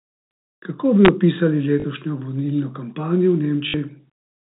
Kako bi opisali letošnjo volilno kampanjo v Nemčiji?